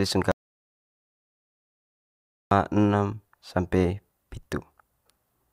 sengkali lima, enem sampe pitu.